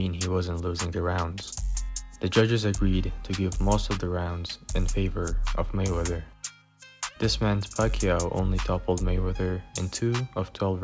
mean he wasn't losing the rounds. The judges agreed to give most of the rounds in favor of Mayweather. This meant Pacquiao only toppled Mayweather in 2 of 12